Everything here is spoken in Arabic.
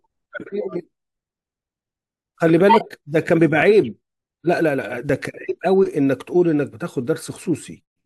خلي بالك ده كان بيبقى عيب لا لا لا ده كان عيب قوي انك تقول انك بتاخد درس خصوصي